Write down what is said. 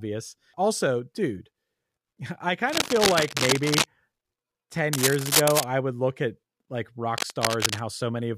obvious also dude i kind of feel like maybe 10 years ago i would look at like rock stars and how so many of